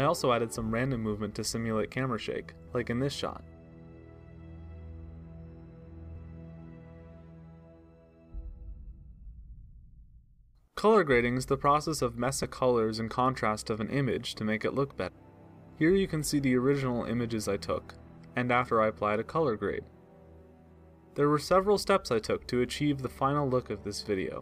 also added some random movement to simulate camera shake, like in this shot. Color grading is the process of messing the colors and contrast of an image to make it look better. Here you can see the original images I took, and after I applied a color grade. There were several steps I took to achieve the final look of this video.